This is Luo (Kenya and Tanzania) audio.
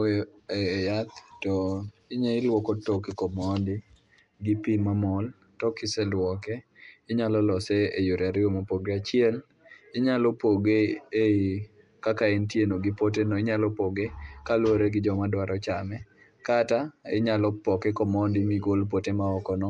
apoyo e yath, to inya iluoko toke komondi gi pi mamol, tok kiseluoke inyalo lose e yore ariyo mopogre. Achiel, inyalo poge ei kaka entieno gipote no inyalo poge kaluwore gi joma dwaro chame. Kata inyalo poke komondi migol pote maokono,